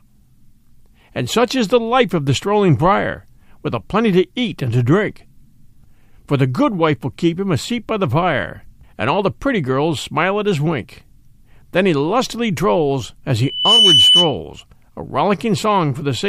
And such is the life of the strolling friar, with a plenty to eat and to drink. For the good wife will keep him a seat by the fire, and all the pretty girls smile at his wink. Then he lustily drolls as he onward strolls, a rollicking song for the